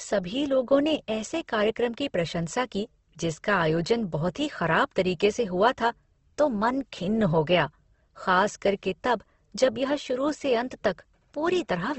सभी लोगों ने ऐसे कार्यक्रम की प्रशंसा की जिसका आयोजन बहुत ही खराब तरीके से हुआ था तो मन खिन्न हो गया, खास करके तब जब यह शुरू से अंत तक पूरी तरह